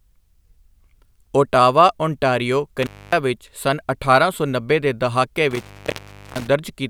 Ottawa, Ontario, ਵਿੱਚ ਸੰਨ ਅਠਾਰਾਂ ਸੌ ਨੱਬੇ ਦੇ ਦਹਾਕੇ ਦਰਜ